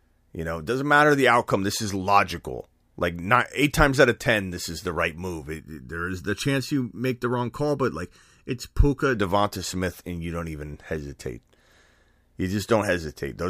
You know, it doesn't matter the outcome. This is logical. Like not eight times out of ten, this is the right move. It, it, there is the chance you make the wrong call, but like it's Puka, Devonta Smith, and you don't even hesitate. You just don't hesitate. Those